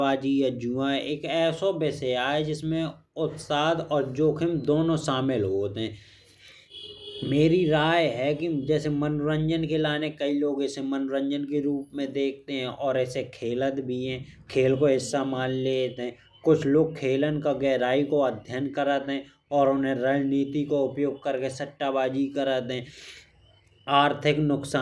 बाजी या जुआ। एक ऐसो विषय आए जिमें उत्साह अउर जोखिम दोनों शामिल होत हैं। मेरी राय है कि जैसे मनोरंजन केलाने जैसे कइ लोग इसे मनोरंजन के रूप में देखते हैं। अउर इसे खेलत भी हैं खेल को हिस्सा मान लेत हैं कछु लोग खेलन को गहराई को अध्ययन करैत हैं। अउर उन्हें रणनीति को उपयोग करके सट्टा बाजी करैत हैं। आर्थिक नुकसान